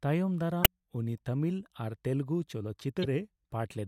ᱛᱟᱭᱚᱢᱫᱟᱨᱟᱢ, ᱩᱱᱤ ᱛᱟᱹᱢᱤᱞ ᱟᱨ ᱛᱮᱞᱮᱜᱩ ᱪᱚᱞᱚᱛᱪᱤᱛᱟᱹᱨ ᱨᱮᱭ ᱯᱟᱴᱷ